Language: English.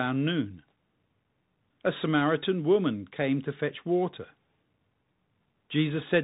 around noon. A Samaritan woman came to fetch water. Jesus said